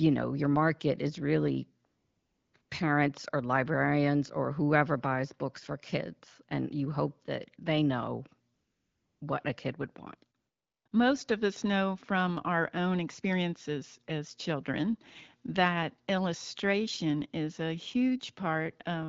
you know, your market is really parents or librarians or whoever buys books for kids. And you hope that they know what a kid would want. Most of us know from our own experiences as children that illustration is a huge part of